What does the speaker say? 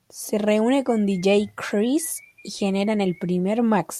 Se reúne con Dj Criss y generan el primer maxi,